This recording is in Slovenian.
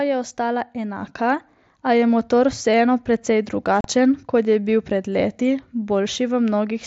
je ostala enaka, a je motor vseeno precej drugačen, kot je bil pred leti, boljši v mnogih